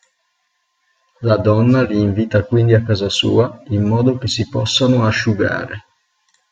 La donna li invita quindi a casa sua, in modo che si possano asciugare.